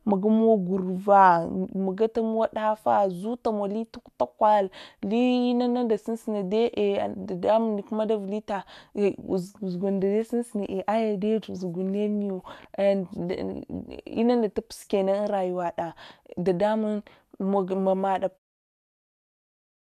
magu mowli gurva, magatamowa daffah zutamowali ghutakwale li-inund dai dadamum darulanyita inunda tupusi kenan unrayuwada, dedarmun mana magat adduwamwo,